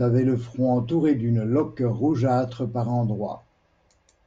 avait le front entouré d'une loque rougeâtre par endroits.